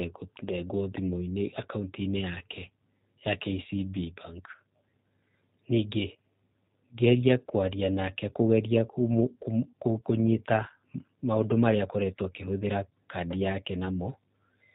kũrengwo thimũ-inĩ, akaunti-inĩ yake ya KCB Bank. Ningĩ ngerie kwaria nake kũgeria kũnyita maũndũ marĩa akoretwo akĩhũthĩra kandi yake namo,